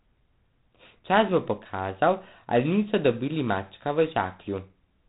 Čas bo pokazal, ali niso dobili mačka v žaklju.